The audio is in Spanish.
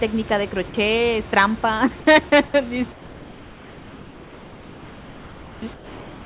técnica de crochet, es trampa. Dice- Ujú,